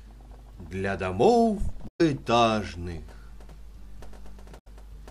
для домов многоэтажных.